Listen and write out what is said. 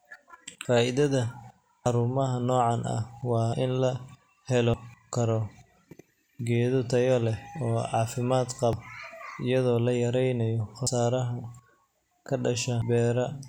Faa’iidada xarumaha noocan ah waa in la heli karo geedo tayo leh oo caafimaad qaba, iyadoo la yareynayo khasaaraha ka dhasha beero